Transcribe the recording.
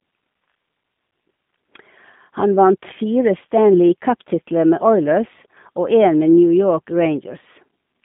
Han vant fire Stanley Cup-titler med Oilers, og en med New York Rangers.